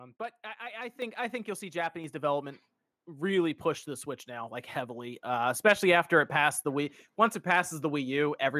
but I, I think I think you'll see Japanese development really push the Switch now, like heavily, uh, especially after it passed the Wii. Once it passes the Wii U